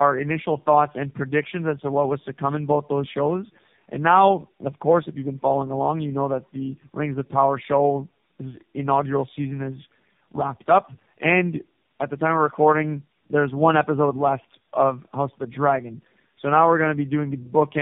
our initial thoughts and predictions as to what was to come in both those shows. And now, of course, if you've been following along, you know that the Rings of Power show inaugural season is wrapped up. And at the time of recording, there's one episode left of House of the Dragon. So now we're going to be doing the bookend